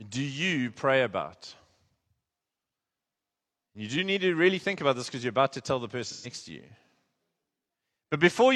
do you pray about? You do need to really think about this because you're about to tell the person next to you. But before